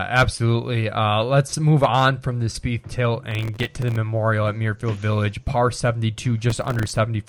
absolutely. Uh, let's move on from the Spieth tilt and get to the memorial at Muirfield Village. Par 72, just under